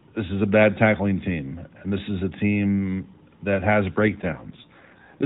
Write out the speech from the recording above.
this is a bad tackling team and this is a team that has breakdowns. This